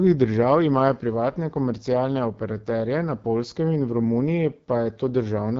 drugih držav imajo privatne komercialne operaterje, na Poljskem in v Romuniji pa je to državna